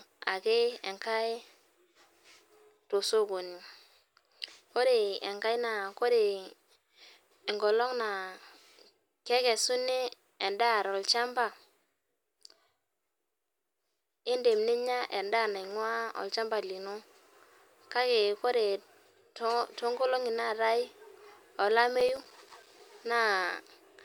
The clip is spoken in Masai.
ake enkae tosokoni ore enkae naa ore enkolong na kekesunibendaa tolchamba indim ninya endaa naingua olchamba lino orw nkolongi natii olameyu